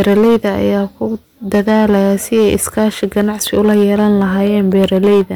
Beeralayda ayaa ku dadaalaya sidii ay iskaashi ganacsi ula yeelan lahaayeen beeralayda.